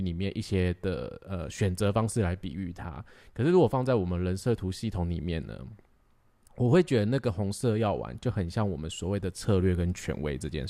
里面一些的呃选择方式来比喻它。可是如果放在我们人设图系统里面呢，我会觉得那个红色药丸就很像我们所谓的策略跟权威这件